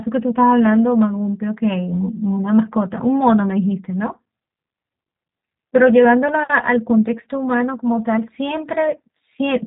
que tú estás hablando, Magumpio, que un- una mascota, un mono me dijiste, ¿no? Pero llevándolo a- al contexto humano como tal, siempre, siempre,